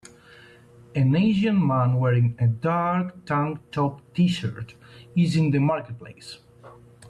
An Asian man wearing a dark tank top tshirt is in the marketplace.